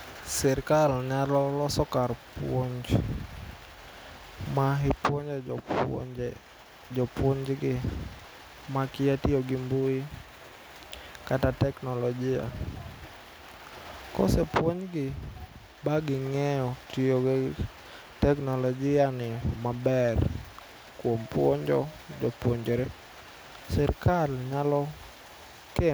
Sirkal nyalo loso kar puonj ma ipuonjo jopuonje, jopuonjgi makia tiyogi mbui kata teknolojia. Kosepuonjgi baging'eyo tiyogi teknolojia ni maber kuom puonjo jopuonjre. Sirkal nyalo